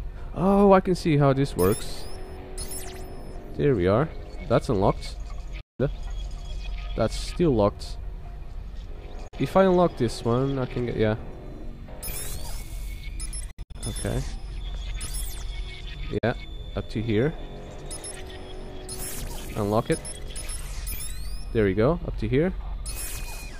Oh, I can see how this works. There we are. That's unlocked. Kinda. That's still locked. If I unlock this one, I can get... yeah. Okay. Yeah, up to here. Unlock it. There we go, up to here.